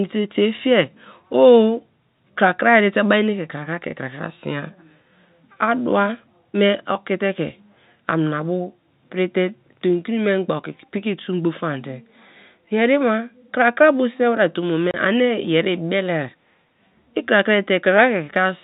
antie fiei o kra kra erite ba ne ke kia kra ke kra kra siai odua me okite ke amna bu prite tomkri memgba oki ki tugboŉ faan te yeri ma kra kra bo siie wari tombo me ani ibelea i kra kra ke krakra